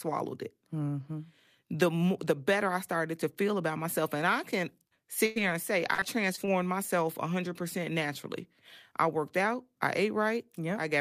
swallowed it. Mm-hmm. The the better I started to feel about myself, and I can sit here and say I transformed myself 100% naturally. I worked out, I ate right, yeah, I got